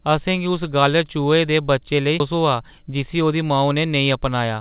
अ'सेंगी उस गालढ़-चूहे दे बच्चे लेई होआ जिस्सी ओह्दी माऊ ने नेईं अपनाया।